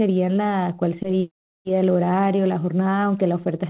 serían la, cuál sería el horario, la jornada, aunque la oferta